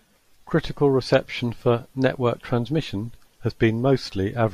Critical reception for "Network Transmission" has been mostly